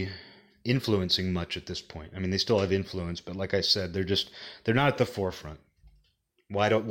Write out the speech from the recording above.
influencing much at this point. I mean, they still have influence, but like I said, they're just they're not at the forefront. Why don't